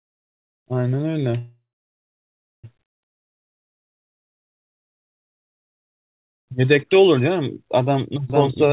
Aynen öyle. Yedekte olur canım. Adam nasıl olsa Premier Lig görmüş.